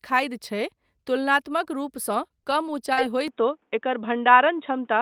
खाधि छै, तुलनात्मक रूपसँ कम ऊंचाई होइतो एकर भण्डारण क्षमता